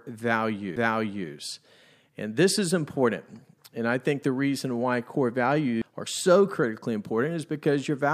values. And this is important. And I think the reason why core values are so critically important is because your